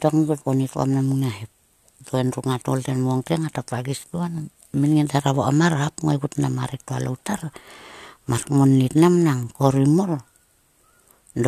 to ngai ktua konit ko kim ngna hep. To endruk ngat koul te, ngate ktua pagis tenmo kuon min. min thera vokom mar to khop ngaigut ma rek to a loutar. Mar kmonit mnam nang korum mor.